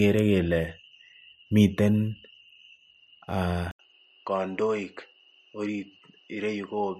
kikere kelee miten kandoik ireyu ko